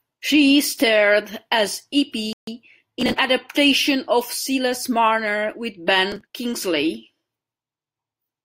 She starred as Eppie in an adaptation of "Silas Marner", with Ben Kingsley.